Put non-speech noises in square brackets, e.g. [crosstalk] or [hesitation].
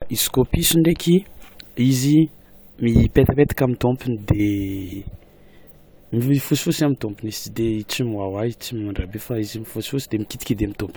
Izy koa piso ndraiky, izy, mipaitapaitaka amin'ny tômpiny de [hesitation] mifosifosy amin'ny tômpiny izy tsy de- tsy mihoàhoà izy, tsy mandrahabe fa izy mifosifosy de mikidikidy amin'ny tômpiny.